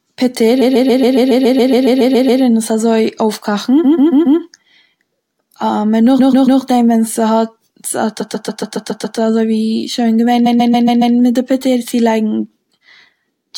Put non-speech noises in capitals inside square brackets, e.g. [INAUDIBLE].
פוטער און עס אזוי אויפקאכן, [HESITATION] און נאכדעם ווען ס'האט- ס'האט אזוי ווי שוין געווען מיט די פוטער צולייגן